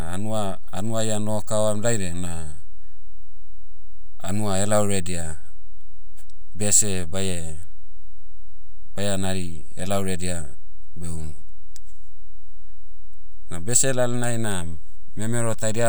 hanua- hanuai anoho kavam daidiai una, hanua helaoredia, bese baie, baia nari, helaoredia, beh unu. Na bese lalonai na, memero taidia